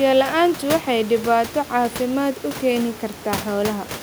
Biyo la�aantu waxay dhibaato caafimaad u keeni kartaa xoolaha.